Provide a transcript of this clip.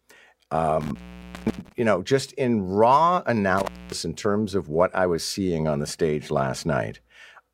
Um, you know, just in raw analysis in terms of what I was seeing on the stage last night,